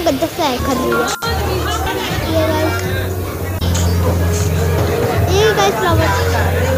मैं गद्दा से खड़ी हुई ये गाइस ये गाइस फ्लावर